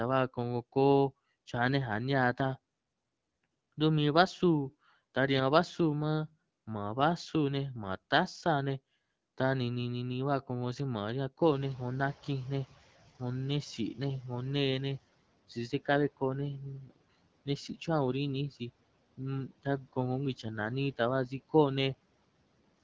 taj ba ko'ngo koo cha nej nga nihia ta, ru'min basu ta riñan basu man man basu nej man tasa nej, ta ni ni ni ba ko'ngo si man ñan koo nej 'ngo nakinj nej 'ngo nne tsi nej 'ngo nne nej, si ka'hue koo nej nne tsi chuhua 'ngo rin niinj si unn ta ko'ngo ngwii chana niin ta ba si koo nej,